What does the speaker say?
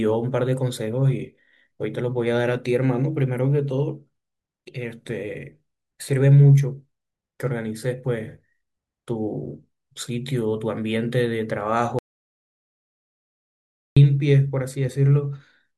dio un par de consejos y hoy te los voy a dar a ti, hermano, primero que todo. Este, sirve mucho que organices pues tu sitio, tu ambiente de trabajo, limpies, por así decirlo,